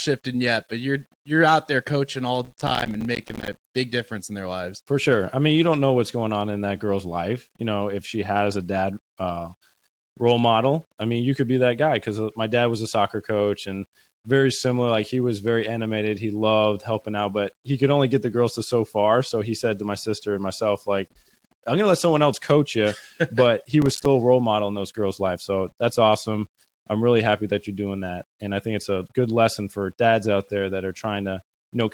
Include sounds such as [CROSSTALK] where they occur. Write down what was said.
shifting yet, but you're you're out there coaching all the time and making a big difference in their lives. For sure. I mean, you don't know what's going on in that girl's life. You know, if she has a dad uh, role model, I mean, you could be that guy because uh, my dad was a soccer coach and very similar. Like he was very animated. He loved helping out, but he could only get the girls to so far. So he said to my sister and myself, like, I'm going to let someone else coach you. [LAUGHS] but he was still a role model in those girls' lives. So that's awesome. I'm really happy that you're doing that. And I think it's a good lesson for dads out there that are trying to, you know,